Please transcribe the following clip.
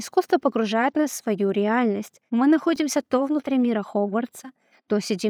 искусства погружает нас в свою реальность. Мы находимся то внутри мира Хогвартса, то сидим